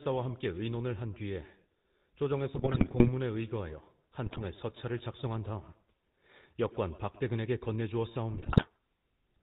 함께 의논을 한 뒤에 조정에서 보낸 공문에 의거하여 한 통의 서찰을 작성한 다음 역관 박대근에게 건네주어 싸웁니다.